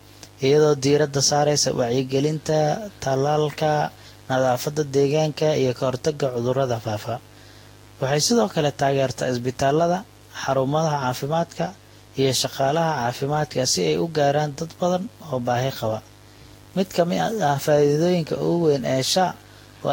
iyadoo diiradda saaraysa wacyigelinta, tallaalka, nadaafadda deegaanka, iyo ka hortagga cudurrada faafa. Waxay sidoo kale taageertaa isbitaallada, xarumaha caafimaadka, iyo shaqaalaha caafimaadka si ay u gaaraan dad badan oo baahi qaba. Mid ka mid ah faa’iidooyinka ugu weyn ee SHA waa